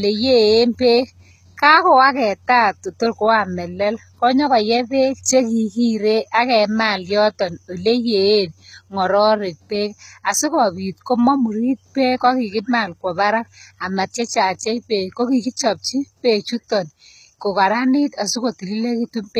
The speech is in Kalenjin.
oliyiiee peek, kakoagetat kotkoam melel konyokoyee peek chekikire akemaal yootok oleyiiee ng'ororek peek asikobiit komamurit peek ko kikimal kwo barak amatiechatiech peek kokikichpchi peechutok kokaranit asikotililitu